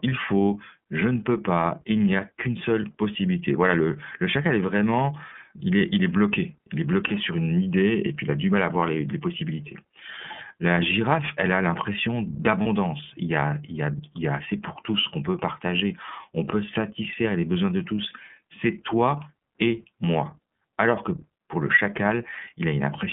il faut, je ne peux pas, il n'y a qu'une seule possibilité. Voilà, le, chacal est vraiment, il est, bloqué. Il est bloqué sur une idée et puis il a du mal à voir les possibilités. La girafe, elle a l'impression d'abondance. Il y a, il y a, il y a assez pour tous. On peut partager. On peut satisfaire les besoins de tous. C'est toi et moi. Alors que pour le chacal, il a une impression